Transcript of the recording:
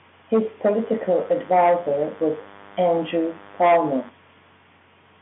His political adviser was Andrew Palmer.